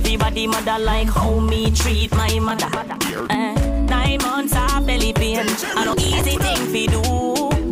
everybody mother like how me treat my mother. Uh, nine months of belly pain, I know easy thing fi do.